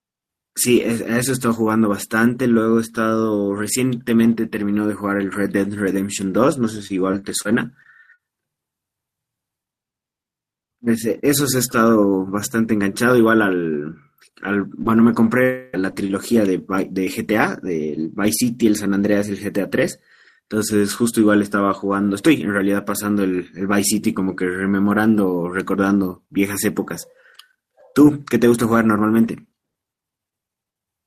Sí, es- a eso he estado jugando bastante. Luego he estado, recientemente terminó de jugar el Red Dead Redemption 2, no sé si igual te suena. Ese- esos he estado bastante enganchado, igual al, al- bueno, me compré la trilogía de, Vi- de GTA, del Vice City, el San Andreas y el GTA 3. Entonces, justo igual estaba jugando, estoy en realidad pasando el, el Vice City como que rememorando, recordando viejas épocas. ¿Tú qué te gusta jugar normalmente?